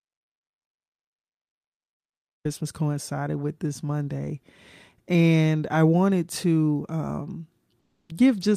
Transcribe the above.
Christmas coincided with this Monday. And I wanted to um, give just